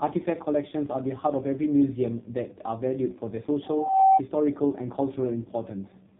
artefact collections are the heart of every museum that are valued for their social historical and cultural importance